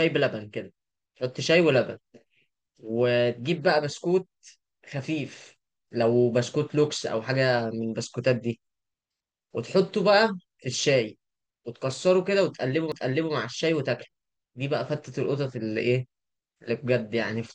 بلبن كده تحط شاي ولبن وتجيب بقى بسكوت خفيف لو بسكوت لوكس او حاجه من البسكوتات دي وتحطه بقى في الشاي وتكسره كده وتقلبه مع الشاي وتاكله دي بقى فتة القطط اللي ايه اللي بجد يعني